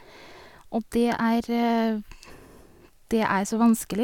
Og det er v det er så vanskelig.